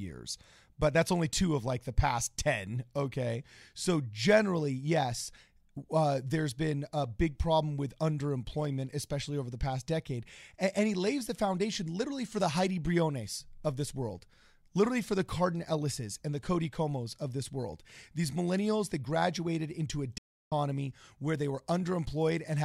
years. But that's only two of like the past 10. Okay. So, generally, yes, uh, there's been a big problem with underemployment, especially over the past decade. and he lays the foundation literally for the Heidi Briones of this world literally for the Cardin Ellises and the Cody Comos of this world. These millennials that graduated into a debt economy where they were underemployed and